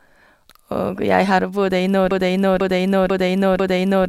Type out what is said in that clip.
Og jeg har bodd i Norge